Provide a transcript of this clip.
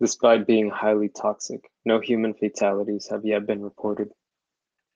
Despite being highly toxic, no human fatalities have yet been reported.